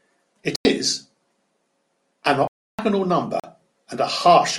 It is an octagonal number and a Harshad